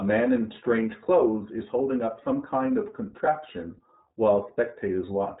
man in strange clothes is holding up some kind of contraption while spectators watch.